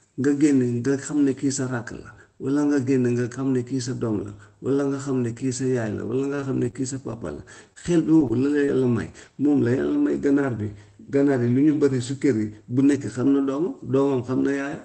nga génn nga xam ne kii sa rakk la walla nga génn nga xam ne kii sa doom la walla nga xam ne kii sa yaay la walla nga xam ne kii sa papa la xel boobu la la yàlla may, moom la yàlla may ganaar bi. Ganaar lu muy doxi si kër yi bu nekk xam na doomam, doomam xam na yaayam.